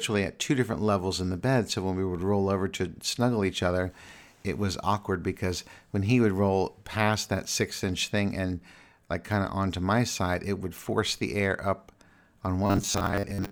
literally at two different levels in the bed. So when we would roll over to snuggle each other, it was awkward because when he would roll past that six inch thing and like kind of onto my side, it would force the air up on one side and it